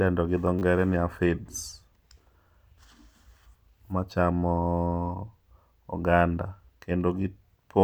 midendo gi dho ngere ni arphid machamo oganda kendomgipondo